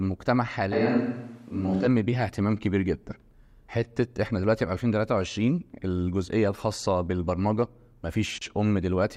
حاليا مهتم بيها اهتمام كبير جدا حته احنا دلوقتي في 2023 الجزئيه الخاصه بالبرمجه مفيش ام دلوقتي